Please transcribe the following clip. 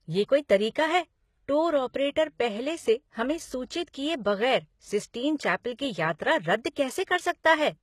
ये कोई तरीका है! टूर ऑपरेटर पहले से हमें सूचित किए बगैर सिस्टिन चैपल की यात्रा रद्द कैसे कर सकता है?